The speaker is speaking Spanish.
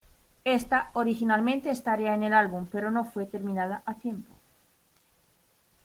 Esta, originalmente estaría en el álbum, pero no fue terminada a tiempo.